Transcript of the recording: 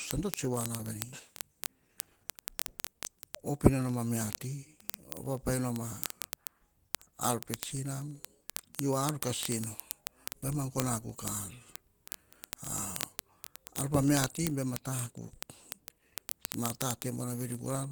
voso mane to tose voa na veni. Op inoma nom a ar pa mia ti, va papai nom a ar pe tsinam, u ar ka sino. Baim agono a kuka ar. A, ar pa mia ti bam a ta akuk. Ma tate buarr veri kora